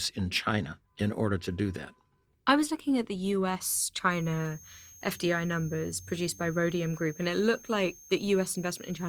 in China in order to do that. I was looking at the US China FDI numbers produced by Rhodium Group, and it looked like the US investment in China